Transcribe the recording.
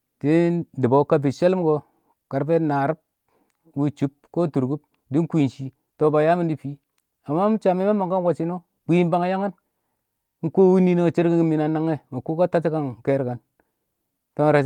dɪ ɪng dʊbɔ ka fɪ shɛlɪm kɔ, narɪ wɪ chʊb kɔ tʊrkʊb dɪ ɪng kwɪn shɪ, tɒ ba ya mɪn dɔ fii. mɪ sha mee, mɪ mang kwaan wɔbkɪn shɪ, kwɪm bang yangɪn ɪng kɔ wɪ ninəng a shɛrkɪkam mɪ ɪng nangɛ, ma kɔ ka tabshɪkan kɛɛrkangtɔ, tɔ